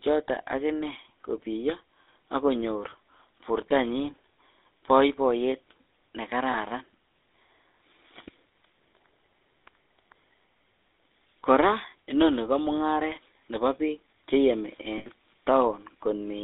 chichoton akinee kobiyo ak konyor bortanyin boiboiyet nekararan, kora inoni ko mung'aret nebo biik cheyemi en taon kot